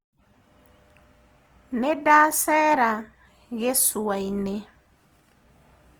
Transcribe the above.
Nĩndacera gĩcũainĩ.